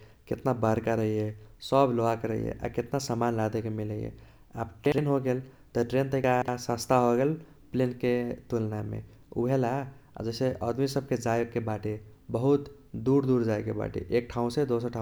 केतना बर्का रहैये सब लोहाके रहैये आ केतना सामान लाधेके मिलैये । आब ट्रेन होगेल त ट्रेन तैका सस्ता होगेल प्लेनके तुल्नामे उइहेला आ जैसे अदमी सबके जाएके बाटे बहुत दुर दुर जाएके बाटे एक ठाउसे दोसर